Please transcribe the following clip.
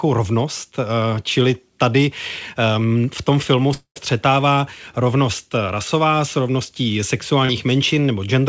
rovnost, čili tady um, v tom filmu střetává rovnost rasová s rovností sexuálních menšin nebo genderovou